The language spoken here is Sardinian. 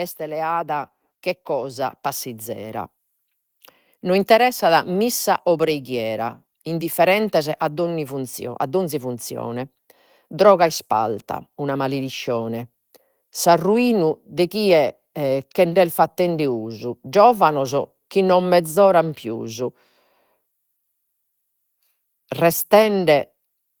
est leada che cosa passizera, no interessat missa o preghiera, indifferentes a a donzi funzione. Droga isparta, una malaiscione s'arruinu de chie chend'est fattende usu, giovanos chi no mezoran pius restende